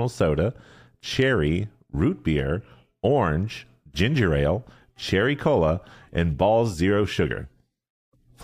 Soda, Cherry, Root Beer, Orange, Ginger Ale, cherry cola, and Bawls Zero Sugar.